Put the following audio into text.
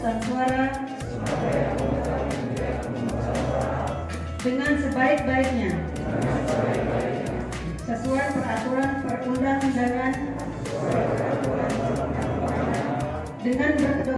Dengan sebaik-baiknya sesuai peraturan perundang-undangan dengan berkedok.